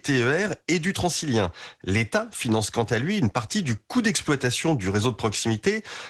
TER et du Transilien. L'État finance quant à lui une partie du coût d'exploitation du réseau de proximité